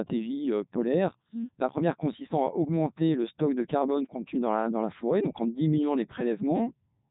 stratégies euh, polaires. Mmh. La première consistant à augmenter le stock de carbone contenu dans la, dans la forêt, donc en diminuant les prélèvements